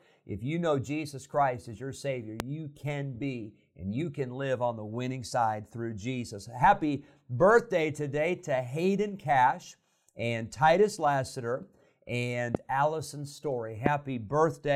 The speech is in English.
if you know Jesus Christ as your Savior, you can be and you can live on the winning side through Jesus. Happy birthday today to Hayden Cash and Titus Lassiter and Allison Story. Happy birthday